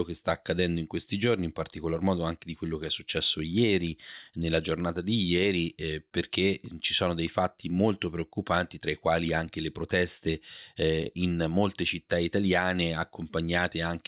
che sta accadendo in questi giorni, in particolar modo anche di quello che è successo ieri, nella giornata di ieri, eh, perché ci sono dei fatti molto preoccupanti, tra i quali anche le proteste eh, in molte città italiane, accompagnate anche